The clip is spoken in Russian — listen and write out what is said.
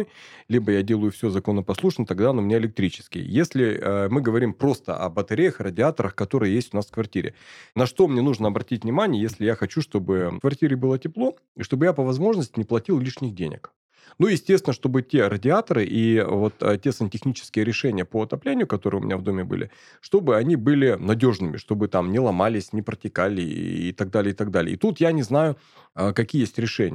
либо я делаю все законопослушно, тогда он у меня электрический. Если э, мы говорим просто о батареях, радиаторах, которые есть у нас в квартире, на что мне нужно обратить внимание, если я хочу, чтобы в квартире было тепло, и чтобы я по возможности не платил лишних денег? Ну, естественно, чтобы те радиаторы и вот э, те сантехнические решения по отоплению, которые у меня в доме были, чтобы они были надежными, чтобы там не ломались, не протекали и так далее, и так далее. И тут я не знаю, э, какие есть решения.